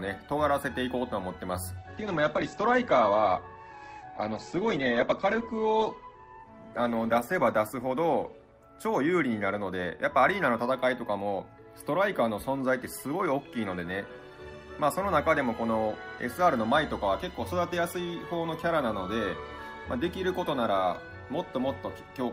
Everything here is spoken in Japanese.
ね尖らせていこうと思ってますっていうのもやっぱりストライカーはあのすごいねやっぱ火力をあの出せば出すほど超有利になるのでやっぱアリーナの戦いとかもストライカーの存在ってすごい大きいのでねまあその中でもこの SR の舞とかは結構育てやすい方のキャラなので、まあ、できることならもっともっと強